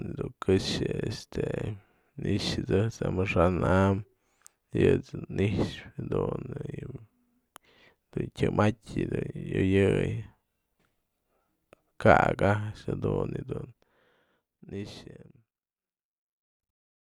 dun këxë este i'ixats ejt's amaxa'an am yët's dun i'ixpë dun të tyatë të ioyë'ëy ka'ak a'ax jadun yë dun i'ixa nënëm.